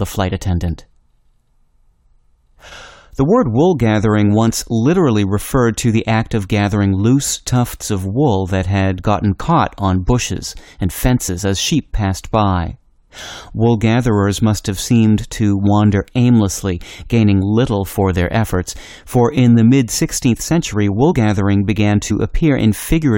the flight attendant. The word wool gathering once literally referred to the act of gathering loose tufts of wool that had gotten caught on bushes and fences as sheep passed by. Wool gatherers must have seemed to wander aimlessly, gaining little for their efforts, for in the mid 16th century, wool gathering began to appear in figurative